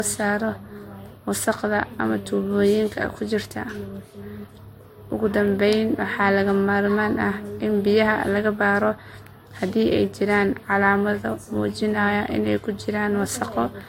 saaro wasakhda ama tuubooyinka ku jirta. Ugu dambayn waxaa lagama maarmaan ah in biyaha laga baaro haddii ay jiraan calaamado muujinaya inay ku jiraan wasakho